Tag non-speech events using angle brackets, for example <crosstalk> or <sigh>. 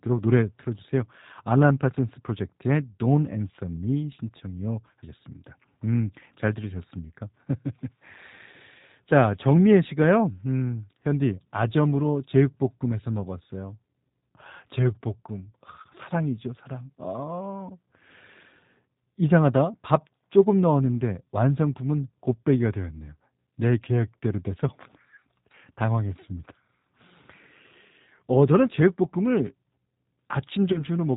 있도록 노래 틀어주세요. 알람 파슨스 프로젝트의 Don't Answer Me 신청이요 하셨습니다. 음, 잘 들으셨습니까? <laughs> 자, 정미애 씨가요, 음, 현디, 아점으로 제육볶음해서 먹었어요. 제육볶음. 아, 사랑이죠, 사랑. 아, 이상하다. 밥 조금 넣었는데 완성품은 곱빼기가 되었네요. 내 계획대로 돼서 <laughs> 당황했습니다. 어, 저는 제육볶음을 아침, 점심으로